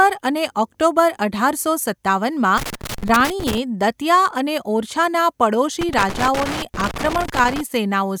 અને ઓક્ટોબર અઢારસો સત્તાવનમાં, રાણીએ દતિયા અને ઓરછાના પડોશી રાજાઓની આક્રમણકારી સેનાઓ